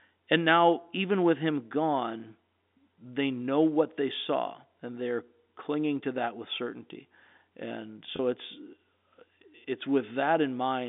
And now even with him gone, they know what they saw and they're clinging to that with certainty. And so it's it's with that in mind